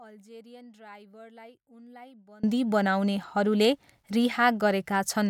बन्धी बनाउनेहरूले रिहा गरेका छन्।